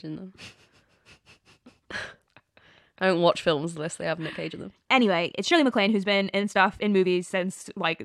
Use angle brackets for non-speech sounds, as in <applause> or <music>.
in them. <laughs> I don't watch films unless they have Nick Cage in them. Anyway, it's Shirley MacLaine who's been in stuff in movies since like